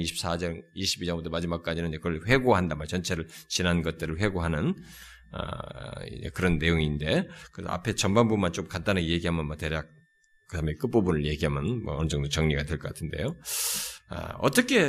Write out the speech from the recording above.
24장, 22장부터 마지막까지는 이제 그걸 회고한다 말 전체를 지난 것들을 회고하는 어, 그런 내용인데 그래서 앞에 전반부만 좀 간단하게 얘기하면 뭐 대략 그 다음에 끝부분을 얘기하면 뭐 어느 정도 정리가 될 것 같은데요. 아, 어떻게